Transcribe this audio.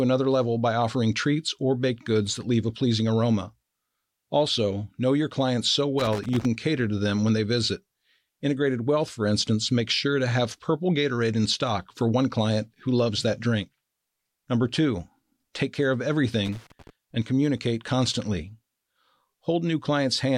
another level by offering treats or baked goods that leave a pleasing aroma. Also, know your clients so well that you can cater to them when they visit. Integrated Wealth, for instance, makes sure to have purple Gatorade in stock for one client who loves that drink. Number two, take care of everything and communicate constantly. Hold new clients'